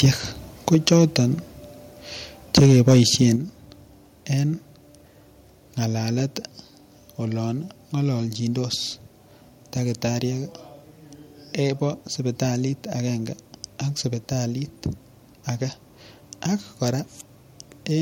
ko choton chekeboishen en ngalalet olon ngolochindos dakitariek nebo sipitalit akenge ak sipitalit ake ak kora